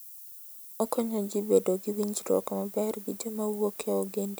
Okonyo ji bedo gi winjruok maber gi joma wuok e ogendini